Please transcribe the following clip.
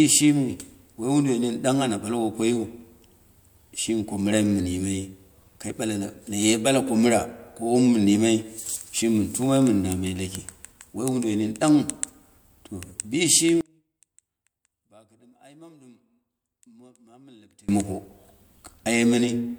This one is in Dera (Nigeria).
bishimi woi woduwoi nin ɗang ana ɓalwo koyiu shimi ko mɗtram mɨn yimai kai ɓala maye ko mɨra, ko wom mɨn yimai, shim mɨn kumai mɨn namai laki, woi woduwoi nin ɗanghau to, bishimi bakɨɗɨm ai mamu ɗɨm, mamu mɨn lap taimako, kɨ gye mɨni